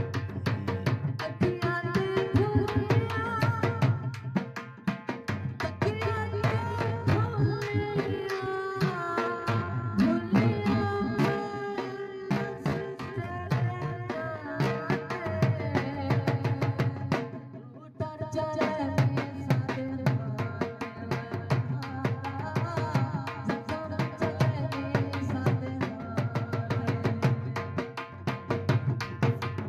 I do.